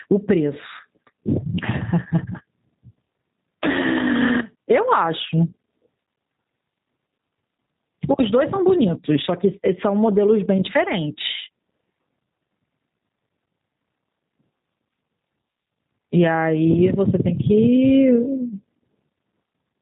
o preço. Eu acho. Os dois são bonitos, só que s- eh, são modelos bem diferentes. E aí você tem que